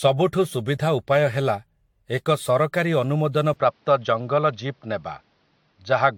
ସବୁଠୁ ସୁବିଧା ଉପାୟ ହେଲା ଏକ ସରକାରୀ ଅନୁମୋଦନ ପ୍ରାପ୍ତ ଜଙ୍ଗଲ ଜୀପ୍ ନେବା, ଯାହା